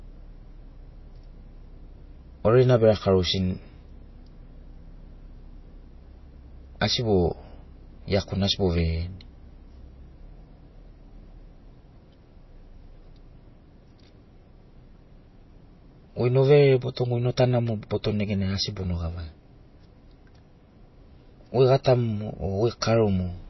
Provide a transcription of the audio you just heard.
<> beraka rosini asi boaikuni asi bo verereni goi noverere botoni. goi notanu namo botoni neganai tu asi bono gava. Goi gatamu o goi karomu